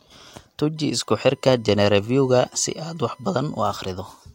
Tuji isku xirka GeneReviewka si aad wax badan u akhrido.